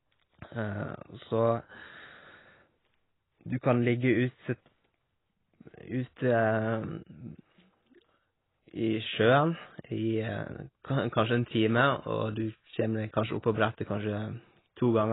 Så du kan ligge ute ute i sjøen i en kan kanskje en time, og du kjeme deg kanskje opp på brettet kanskje to ganger.